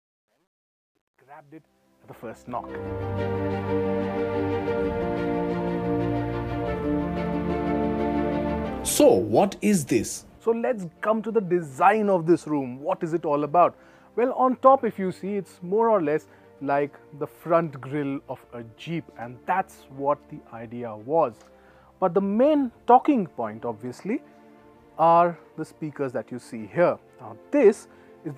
well, it grabbed it at the first knock. So, what is this? So, let's come to the design of this room. What is it all about? Well, on top, if you see, it's more or less like the front grille of a Jeep and that's what the idea was. But the main talking point obviously are the speakers that you see here. Now this is